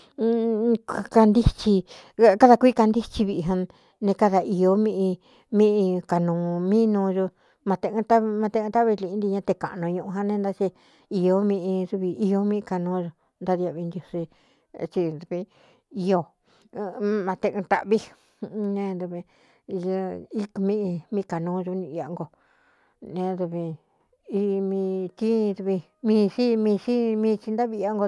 Ikádā kuí kantíthi viꞌi an ne káda īó miꞌi míꞌ kaꞌnūu mí nuuñu memate ɨn táꞌvi liꞌnti ñá te kaꞌnu ñuꞌu jan ne ntá tsi īó mꞌi v iō míꞌ kanuú u ntádiaꞌvi ntiusítsi dv íomteɨn tāꞌví nedvɨi míꞌi mí kāꞌnuu ñun ia ngo ne dvtmiī sí miī sí mii tsi ntáꞌviꞌi á ngo